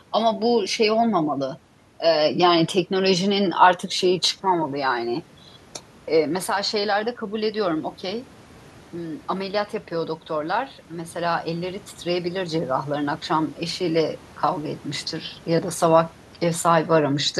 ama bu şey olmamalı. Ee, yani teknolojinin artık şeyi çıkmamalı yani. Ee, mesela şeylerde kabul ediyorum, okey m, ameliyat yapıyor doktorlar. Mesela elleri titreyebilir cerrahların. Akşam eşiyle kavga etmiştir ya da sabah ev sahibi aramıştır.